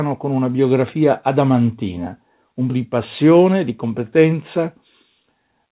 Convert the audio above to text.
con una biografia adamantina, un di passione, di competenza,